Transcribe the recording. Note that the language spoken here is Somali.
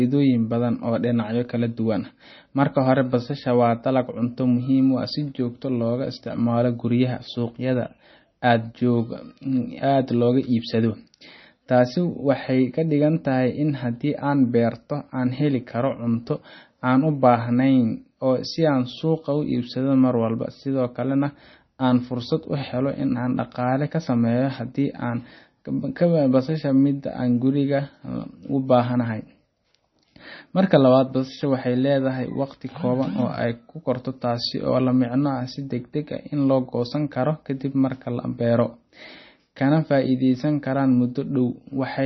faa’iidooyin badan oo dhinacyo kala duwan ah. Marka hore, basasha waa dalag cunto muhiim ah oo si joogto ah looga isticmaalo guryaha, suuqyadana aad looga iibsado. Taasi waxay ka dhigan tahay in haddii aan beerto, aan heli karo cunto aan u baahnayn in aan suuqa ka iibsado mar walba, sidoo kalena aan fursad u helayo in aan dhaqaale ka sameeyo haddii aan ka badsado midda aan guriga u baahanahay. Marka labaad, basasha waxay leedahay waqti kooban oo ay ku korto taasoo la micno ah in aan si degdeg ah u goosan karo ka dib marka aan beero, kana faa’iideysan karo muddo dhow. Waxay